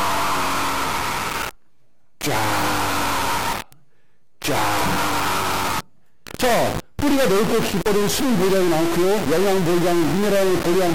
쫙, 쫙, 쫙. 자, 뿌리가 넓고 깊게 뻗으면 수분 보유량이 많고요. 영양 보유량, 미네랄의 보유량